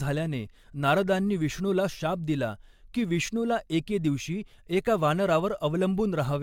झाल्याने नारदांनी विष्णूला शाप दिला की विष्णूला एके दिवशी एका वानरावर अवलंबून राहावे